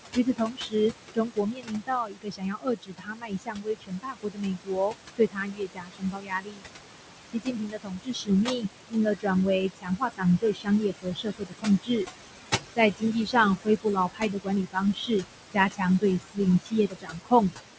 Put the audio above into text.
与此同时，中国面临到一个想要遏制他迈向威权大国的美国，对他越加升高压力。习近平的统治使命因而转为强化党对商业和社会的控制，在经济上恢复老派的管理方式，加强对私营企业的掌控。